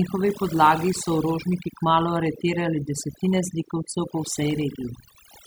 njihovi podlagi so orožniki kmalu aretirali desetine zlikovcev po vsej regiji.